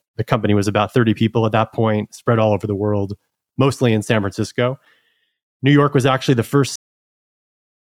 The company was about 30 people at that point, spread all over the world, mostly in San Francisco. New York was actually the first